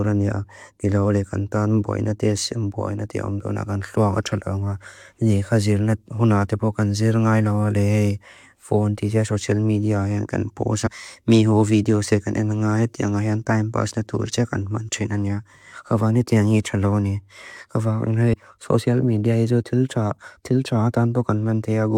niya. Tila ole kan taan mboina tisa mboina tia omdawa na kan lua tola nga. Nzii khazir na huna te pokan zir ngai lau ole hei. Foon tia tia sosial media hea kan posa miho video sekan ena nga hea tia nga hea timepass na tur tia kan mandura niya. Kafaan hea tia ngi tsa lau ni. Kafaan hea sosial media hea iso til tsa. Til tsa taan pokan man teha